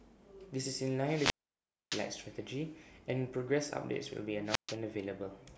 this is in line strategy and progress updates will be announced when available